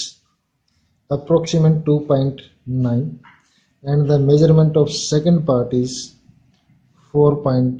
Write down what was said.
approximate 2.9 and the measurement of second part is